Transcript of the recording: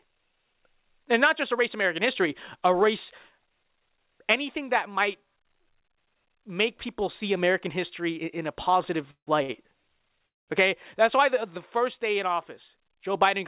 And not just erase American history, erase anything that might make people see American history in a positive light. Okay? That's why the, the first day in office, Joe Biden